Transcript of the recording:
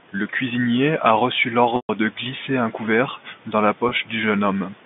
Le cuisinier a reçu l'ordre de glisser un couvert dans la poche du jeune homme.